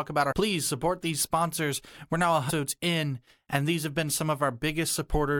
about our Please support these sponsors. We're now 100 episodes in, and these have been some of our biggest supporters